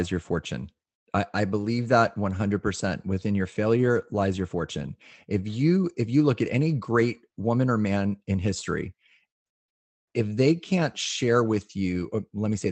your fortune. I, I, believe that 100% within your failure lies your fortune. If you, if you look at any great woman or man in history, if they can't share with you, uh, let me say